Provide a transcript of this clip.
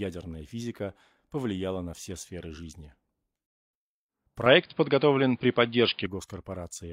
ядерная физика повлияла на все сферы жизни. Проект подготовлен при поддержке госкорпорации